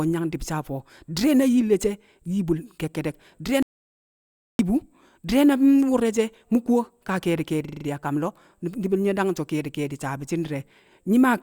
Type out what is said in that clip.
nyi̱ ya̱ng di̱b shi̱ a̱ fu̱ o̱. Di̱re̱ na̱ yi̱lle̱ she̱ nyi̱ bu̱ ke̱kke̱ do̱k, di̱re̱ bu̱, di̱re̱ na̱ wu̱rre̱ she̱ mu̱ku̱wo̱ ka̱ ke̱di̱ a̱ko̱m lo̱o̱ nyi̱ bi̱nge̱ da̱ng cho̱ ke̱di̱ cha̱bi̱ du̱n di̱re̱ nyi̱ ma̱